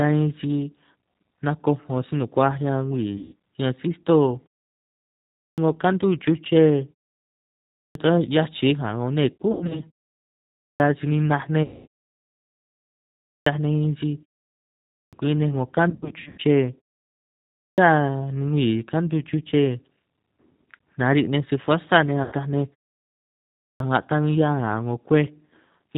ꞌhiaj min si nakoꞌ ngo si nukuaj riña ngwii, riñan sí stoꞌo ta ꞌngo kantu chuche ta ꞌhiaj chij nga ꞌngo nne kú nej, si ninaj nej ꞌhiaj nej bin si chukui nej ꞌngo kantu chuche, ni cha ngwii kantu chuche ni ñan cha ngwi kantu chuche, nariꞌ nej sij fuersa nej ataj nej bé taꞌnga ta bin ꞌhia nga ꞌngo kwej,